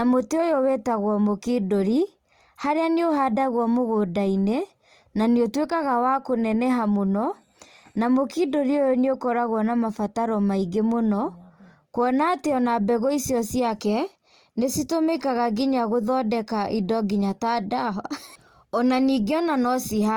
mũtĩ ũyũ wĩtagwo múkindũri, harĩa nĩũhandagwo mũgũnda-inĩ, nanĩũtuĩkaga wa kũneneha mũno, na mũkindũri ũyũ nĩũkoragwo na mabataro maingĩ mũno, kuona atĩ ona mbegũ icio ciake, nĩcitũmĩkaga gũthondeka indo nginya ta ndawa, ona ningĩ ona nocihandwo,